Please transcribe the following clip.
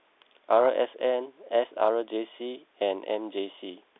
R S N S R J C and M J C